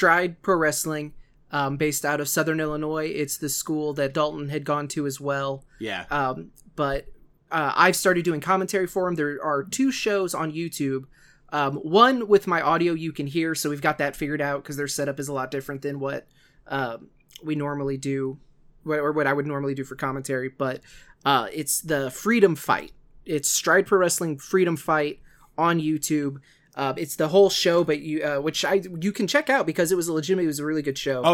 Stride Pro Wrestling, um, based out of Southern Illinois. It's the school that Dalton had gone to as well. Yeah. Um, but uh, I've started doing commentary for him. There are two shows on YouTube. Um, one with my audio you can hear, so we've got that figured out because their setup is a lot different than what um, we normally do, or what I would normally do for commentary, but uh, it's the Freedom Fight. It's Stride Pro Wrestling Freedom Fight on YouTube. Uh, it's the whole show, but you uh, which I you can check out because it was a legitimate, it was a really good show. Oh